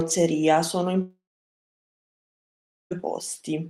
carrozzeria sono in due posti.